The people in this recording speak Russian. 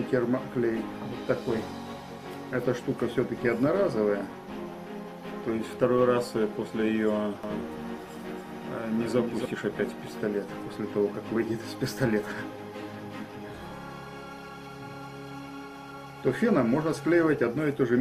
термоклей вот такой эта штука все-таки одноразовая. То есть второй раз после ее э, не запустишь опять пистолет, после того, как выйдет из пистолета. То феном можно склеивать одно и то же